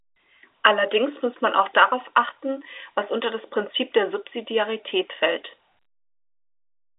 Allerdings muss man auch darauf achten, was unter das Prinzip der Subsidiarität fällt.